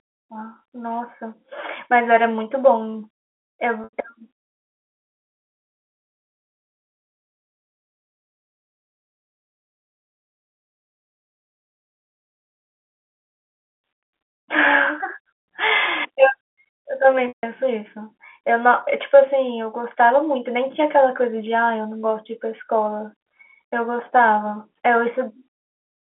nossa. Mas era muito bom. Eu, Eu também penso isso. Eu não, é, tipo assim, eu gostava muito, nem tinha aquela coisa de, ah, eu não gosto de ir pra escola. Eu gostava. Eu isso